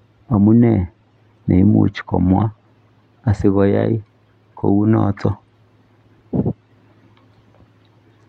amune neimuch komwa asikoyai kounoto.